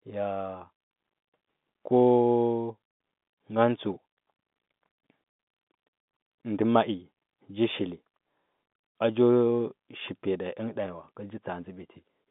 a ko ngan tsəu nde mai jə shili ajo shi piya tanyi engə wa kal cha shili tsa, adze biti